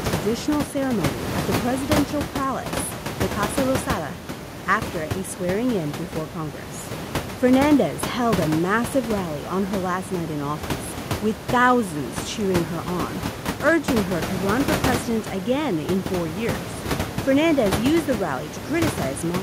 traditional ceremony at the presidential palace, the Casa Rosada, after a swearing in before Congress. Fernandez held a massive rally on her last night in office, with thousands cheering her on, urging her to run for president again in four years. Fernandez used the rally to criticize